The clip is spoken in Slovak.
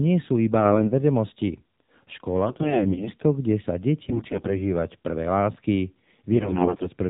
nie sú iba len vedomosti. Škola to je aj miesto, kde sa deti učia prežívať prvé lásky, vyrovnávať sa s